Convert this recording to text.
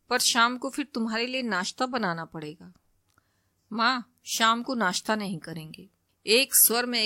पर शाम को फिर तुम्हारे लिए नाश्ता बनाना पड़ेगा माँ शाम को नाश्ता नहीं करेंगे एक स्वर में